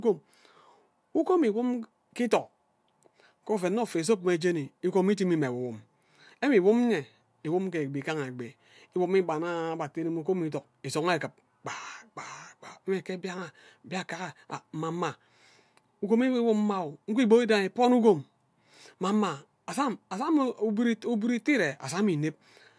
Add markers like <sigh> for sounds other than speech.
ugom ugom iwom ke idok ke oven nne ofe zob mme jeni ugom idim mma ewob enwe iwom iye ivum ke egbi igaha egbi iwomi kpai nna abe atene mme ugom ethok isong ekib <unintelligible> mme nge mbian mbiaka <hesitation> mama ugom ewe iwum mma igbon idayi kpon ugom mama azam azam ugbud ite ire azam ineb